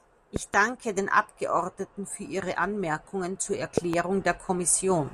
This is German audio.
Ich danke den Abgeordneten für ihre Anmerkungen zur Erklärung der Kommission.